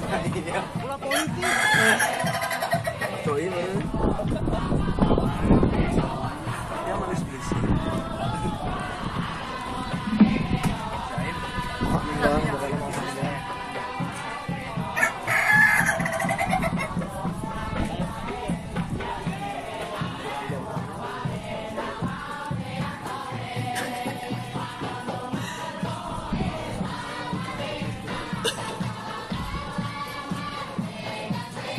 Ulah politik. Coy.